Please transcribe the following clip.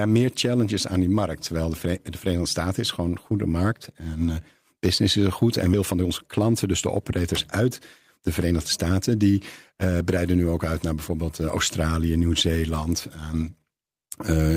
meer challenges aan die markt. Terwijl de, Verenigde Staten is gewoon een goede markt en eh, business is er goed. En we veel van onze klanten, dus de operators uit de Verenigde Staten, die eh, breiden nu ook uit naar bijvoorbeeld Australië, Nieuw-Zeeland en